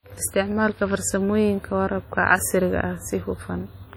Isticmaal farsamooyinka waraabka casriga ah si hufan.